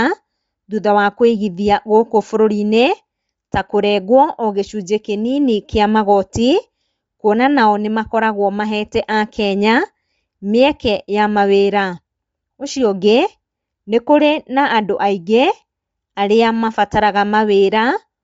thutha wa kũigithia gũkũ bũrũrinĩ ta kũrengwo o gĩcunjĩ kĩnini kĩa magoti kuona nao nĩmakoragwo mahete akenya mĩeke ya mawĩra. Ũcio ũngĩ, nĩ kũrĩ na andũ aingĩ arĩa mabatara mawĩra